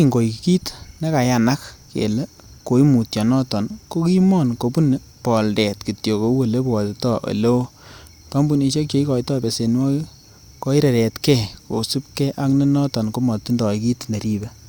koik kit nekanayak kele koimutyo noton ko kimon kobune boldet kityok kou ele bwotito eleo, kompunisiek che ikoitoi besenwogik koireretge kosiibge ak nenoton komotindoi kit neribe.